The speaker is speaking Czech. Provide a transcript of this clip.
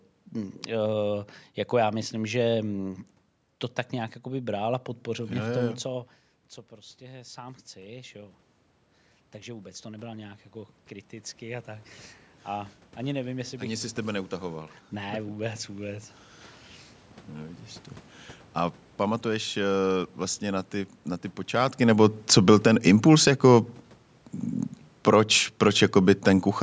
uh, uh, jako já myslím, že to tak nějak jakoby brál a podpořil mě v tom, co, co prostě sám chceš, jo. Takže vůbec to nebral nějak jako kriticky a tak. A ani nevím, jestli bych... Ani si s tebe neutahoval. Ne, vůbec, vůbec. No, vidíš to. A pamatuješ eh, vlastně na ty, na ty počátky, nebo co byl ten impuls, jako proč, proč jakoby ten